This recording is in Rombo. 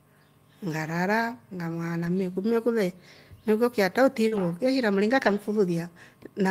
ngarara nga muhaa na mmeku, mmeku le achaa utiiri keera mringa kanfululya